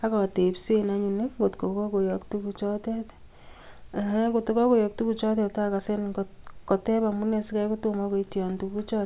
Ak atebseen anyun angot ko kakoyook tuguchotet, akongot kakoyook tuguchotet ,atebseen koteb amune sikai kotomo koityoon tuguchotet.